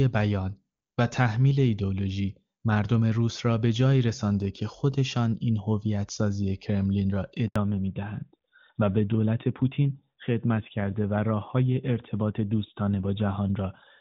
بیان و تحمیل ایدولوژی مردم روس را به جایی رسانده که خودشان این هویت سازی کرملین را ادامه می دهند و به دولت پوتین خدمت کرده و راه های ارتباط دوستانه با جهان را